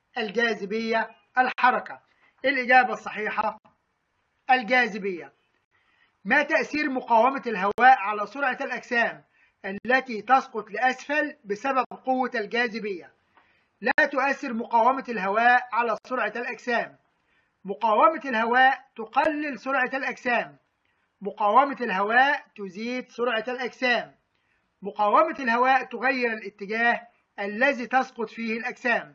الجاذبية، الحركة. الإجابة الصحيحة الجاذبية ما تأثير مقاومة الهواء على سرعة الأجسام التي تسقط لأسفل بسبب قوة الجاذبية لا تؤثر مقاومة الهواء على سرعة الأجسام مقاومة الهواء تقلل سرعة الأجسام مقاومة الهواء تزيد سرعة الأجسام مقاومة الهواء تغير الاتجاه الذي تسقط فيه الأجسام